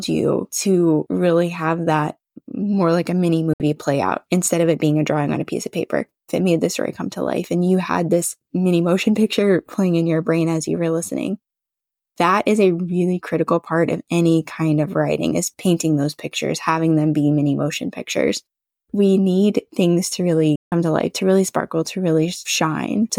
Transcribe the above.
you to really have that more like a mini movie play out instead of it being a drawing on a piece of paper It made the story come to life and you had this mini motion picture playing in your brain as you were listening that is a really critical part of any kind of writing is painting those pictures having them be mini motion pictures we need things to really come to life to really sparkle to really shine so